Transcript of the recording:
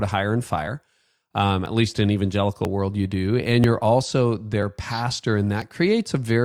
to hire and fire, um, at least in evangelical world, you do. And you're also their pastor. And that creates a very